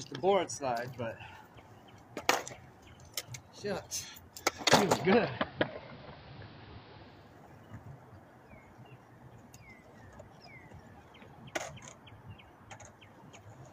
a board slide, but shucks. Feels good.